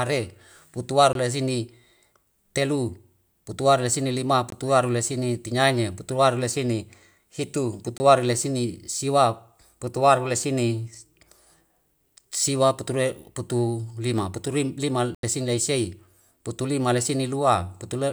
hare, putuhare laisine lima, putuhare laisine tinaine, putuhare laisine hitu, putuhare laisine waru, putuhare laisine siwa, putulima. Putulima leisine laise, putulima leisine lua, putulima